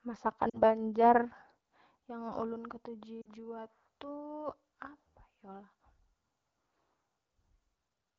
masakan banjar yang ulun ketujui jua tu apa yo